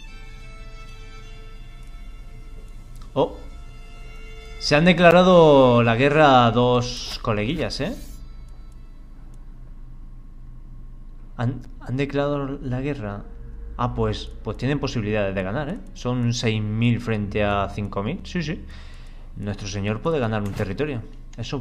Oh. Se han declarado la guerra a dos coleguillas, ¿eh? ¿Han, declarado la guerra? Ah, pues, pues tienen posibilidades de ganar, ¿eh? Son 6.000 frente a 5.000, sí, sí. Nuestro señor puede ganar un territorio. Eso es